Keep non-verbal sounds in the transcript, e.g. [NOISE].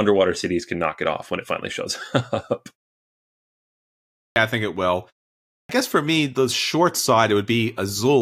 Underwater Cities can knock it off when it finally shows [LAUGHS] up. Yeah, I think it will. guess for me, the short side, it would be Azul